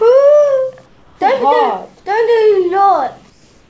don't hard. do don't do lots.